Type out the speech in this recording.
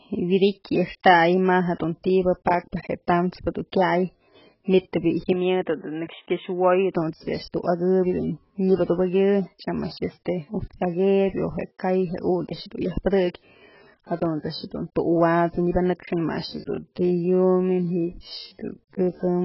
wi'idtyë a'axtay ma'a jedun ti'ibë päkpë tam'spë dun kyay myd bi'i jyëmyëd dun nëkx kyëx wo'oy jadunt's bi'i a'ax tu'u akëbyëdun nyëbadubëkyë tyam a'ax este ujt's akëbyë o je'e ka'ay je'e ukyë a'ax du'u yaj pedëkyë jadunt's a'ax jedun tu'u wat's nye banëkxënë ma'a a'ax jedun të yumyën ji'ib a'ax jedun